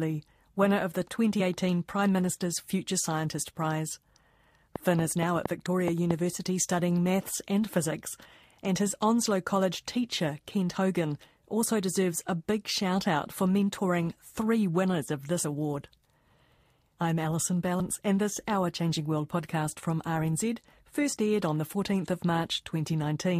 winner of the 2018 Prime Minister's Future Scientist Prize. Finn is now at Victoria University studying maths and physics, and his Onslow College teacher, Kent Hogan, also deserves a big shout out for mentoring three winners of this award. I'm Alison Ballance, and this Our Changing World podcast from RNZ first aired on the 14th of March 2019.